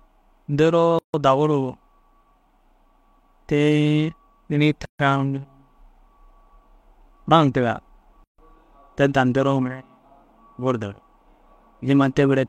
deroo daguu ru te nii tira unnu « Furas »ntiga. Te tani deroo mire bur dagir. Niima te mire